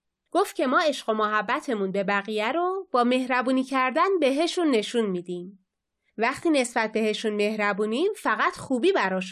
گفت که ما عشق و محبتمون به بقیه رو با مهربونی کردن بهشون نشون میدیم وقتی نسبت بهشون مهربونیم فقط خوبی براشون